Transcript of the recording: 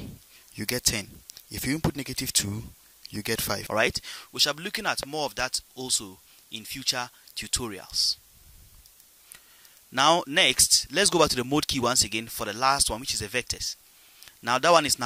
you get 10. If you input negative 2, you get 5. All right? We shall be looking at more of that also in future tutorials. Now, next, let's go back to the mode key once again for the last one, which is a vectors. Now, that one is